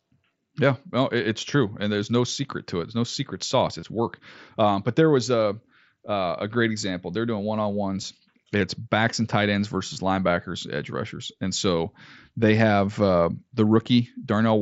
Yeah, well, it's true, and there's no secret to it. There's no secret sauce. It's work. Um, but there was a uh, a great example. They're doing one on ones it's backs and tight ends versus linebackers, edge rushers, and so they have uh, the rookie Darnell